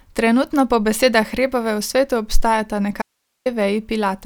Trenutno po besedah Rebove v svetu obstajata nekako dve veji pilatesa.